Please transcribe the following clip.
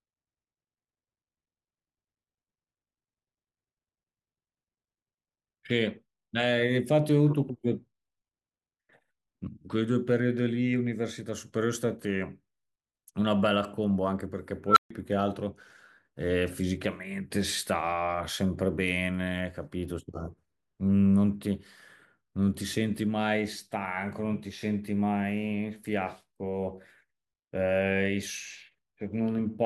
sì. Eh, infatti ho avuto que- quei due periodi lì, università superiore, sono stati una bella combo, anche perché poi più che altro eh, fisicamente si sta sempre bene, capito? Sta- Mm, Non ti, non ti senti mai stanco, non ti senti mai fiacco, eh, i s- non